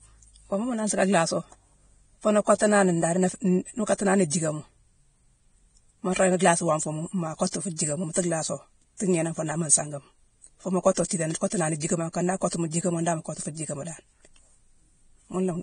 Wooma, mu nansi ka lhaaso, foo mu kottu na ni ndari nu féé-n-nu kottu na ni jickama. Mu ringi lhaasi wonfuma, ma kottu fuu jickama, mu tu lhaaso, tu gnéénangh fo nangh maa nsangema. Foo mu kotto tiitane. Nu kottu na ni jickama. Akane dan kottu mu jickama, moon dan mu kottu fu jickama dan. Ghune la